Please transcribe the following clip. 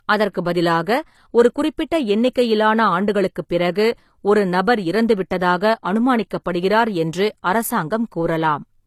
அதற்கு பதிலாக, ஒரு குறிப்பிட்ட எண்ணிக்கையிலான ஆண்டுகளுக்குப் பிறகு, ஒரு நபர் இறந்துவிட்டதாக "அனுமானிக்கப்படுகிறார்" என்று அரசாங்கம் கூறலாம்.